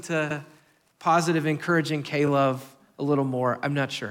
to positive, encouraging K Love a little more. I'm not sure.